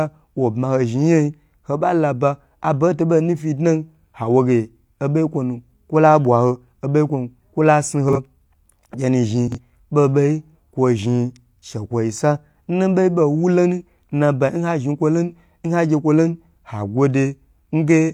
za wo bmaho zhin nyan yi ho ba laba aboho tobo nufi dna wo bo nukwo labwa ho awge oboyi kwonu kwala sni ho chinu zhin boboyi kwoni zhin she kwoya a nbo bowu lonu nnabayi ka zhin kwo lonu, ha gye kwo lonu ha gwode nge